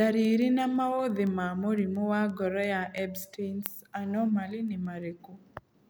Ndariri na maũthĩ ma mũrimũ wa ngoro wa Ebstein's anomaly nĩ marĩkũ?